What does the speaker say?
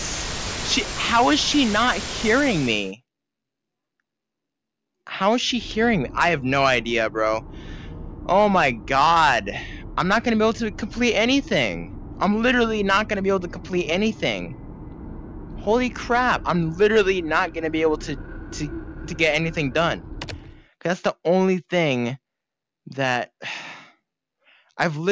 How is she not hearing me? How is she hearing me? I have no idea, bro. Oh my god. I'm not going to be able to complete anything. I'm literally not going to be able to complete anything. Holy crap. I'm literally not going to be able to, to, to get anything done. That's the only thing that... I've